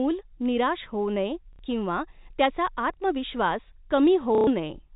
मूल निराश हॊऊ नये किंवा त्याचा आत्मविश्वास कमी होऊ नये.